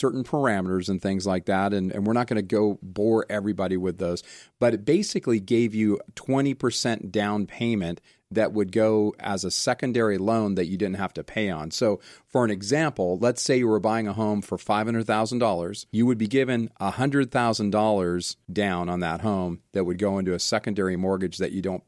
certain parameters and things like that, and, and we're not going to go bore everybody with those, but it basically gave you 20% down payment that would go as a secondary loan that you didn't have to pay on. So, for an example, let's say you were buying a home for $500,000, you would be given $100,000 down on that home that would go into a secondary mortgage that you don't